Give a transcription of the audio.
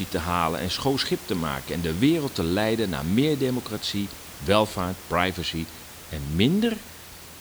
te halen en schoon schip te maken en de wereld te leiden naar meer democratie, welvaart, privacy en minder